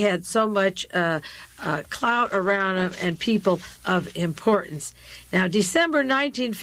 had so much uh, uh, clout around him and people of importance. Now, December